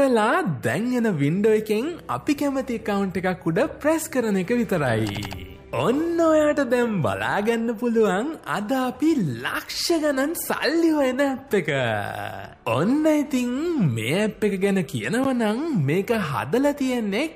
කරලා දැන් එන වින්ඩෝ එකෙන් අපි කැමති කවුන්් එකක් උඩ ප්‍රෙස් කරන එක විතරයි. ඔන්න ඔයාට දැම් බලාගන්න පුළුවන් අද අපි ලක්ෂ ගණන් සල්ලි හොයන ඇප් එක. ඔන්න ඉතිං මේ ඇප් එක ගැන කියනවනං මේක හදල තියෙන්නේ